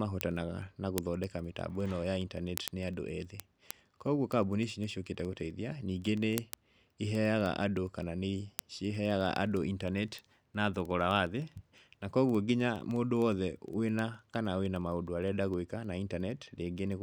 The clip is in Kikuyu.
mahotanaga na gũthondeka mĩtambo ĩno ya intanet nĩ andũ ethĩ, kũgwo kambũni ici nĩ ciũkĩte gũteithia ningĩ nĩ iheanaga andũ kana nĩ ciheaga andũ intaneti na thogora wa thĩ, na kogwo mũndũ wothe wĩna kana wĩna maũndũ arenda gwĩka na intanet, rĩngĩ nĩ